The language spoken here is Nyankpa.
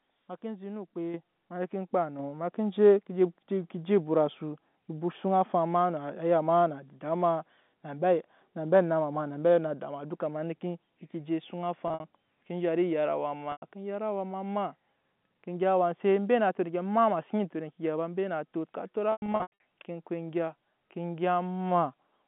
ma e zit no okpe ka ne ke kpa enɔ ma ke je awa ebut asu afaŋ ema na aya ma na ada ma na ambe anama ma na ambe anada ma duka ma neken mbi ne ke je suŋ afaŋ ke zhat eyat awa ma ke yat awa ma maa ke gyɛp awa set embe na tot eŋke egya ema ma xsen nyi etot eŋke egya ba embe naa tot ka tot á maa ke ko engya ke gya maa